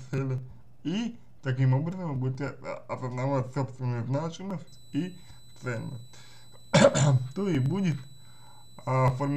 цели. И таким образом вы будете э, осознавать собственную значимость и ценность. То и будет э,